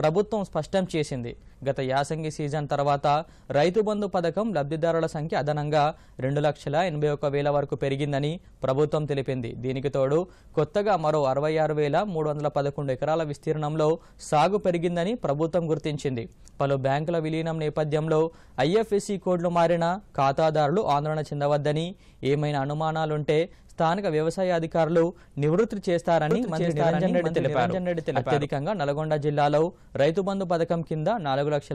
ప్రభుత్వం స్పష్టం చేసింది గత యాసంగి సీజన్ తర్వాత రైతు బంధు పథకం లబ్ధిదారుల సంఖ్య అదనంగా రెండు లక్షల ఎనభై ఒక్క వేల వరకు పెరిగిందని ప్రభుత్వం తెలిపింది దీనికి తోడు కొత్తగా మరో అరవై ఆరు వేల మూడు వందల పదకొండు ఎకరాల విస్తీర్ణంలో సాగు పెరిగిందని ప్రభుత్వం గుర్తించింది పలు బ్యాంకుల విలీనం నేపథ్యంలో ఐఎఫ్ఎస్సి కోడ్లు మారిన ఖాతాదారులు ఆందోళన చెందవద్దని ఏమైనా అనుమానాలుంటే స్థానిక వ్యవసాయ అధికారులు నివృత్తి చేస్తారని మంత్రి నిరంజన్ రెడ్డి తెలిపారు అత్యధికంగా నల్గొండ జిల్లాలో రైతు బంధు పథకం కింద నాలుగు లక్షల